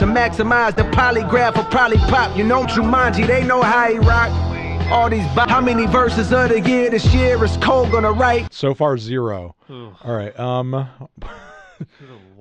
to maximize the polygraph or probably pop. You know Jumanji, they know how he rock. All these bo- how many verses of the year this year is Cole gonna write? So far zero. Ugh. All right. Um,